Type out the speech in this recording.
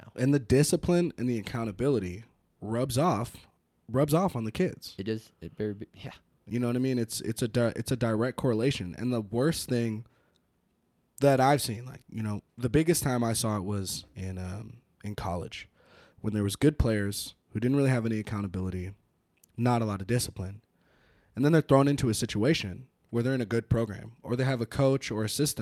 now. And the discipline and the accountability rubs off rubs off on the kids. It is. It very, be. Yeah. You know what I mean? It's it's a di- it's a direct correlation. And the worst thing that I've seen, like you know, the biggest time I saw it was in um, in college when there was good players who didn't really have any accountability, not a lot of discipline, and then they're thrown into a situation where they're in a good program or they have a coach or a system